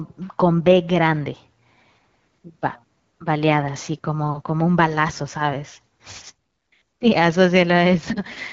con B grande, ba- baleadas, sí, como como un balazo, ¿sabes? Sí, asócialo a eso.